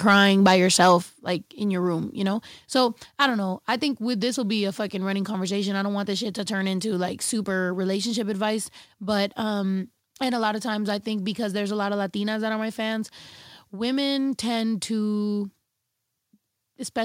crying by yourself like in your room you know so i don't know i think with this will be a fucking running conversation i don't want this shit to turn into like super relationship advice but um and a lot of times i think because there's a lot of latinas that are my fans women tend to especially